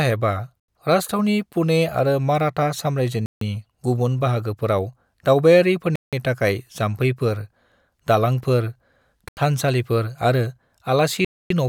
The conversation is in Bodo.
राजाथावनि पुणे आरो मराठा साम्रायजोनि गुबुन बाहागोफोराव दावबायारिफोरनि थाखाय जाम्फैफोर, दालांफोर, थानसालिफोर आरो आलासि